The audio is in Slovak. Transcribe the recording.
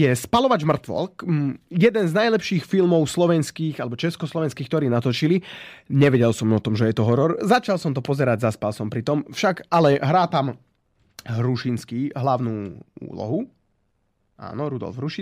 je Spalovač mŕtvol, jeden z najlepších filmov slovenských alebo československých, ktorí natočili. Nevedel som o tom, že je to horor. Začal som to pozerať, zaspal som pri tom. Však ale hrá tam Hrušinský hlavnú úlohu. Áno, Rudolf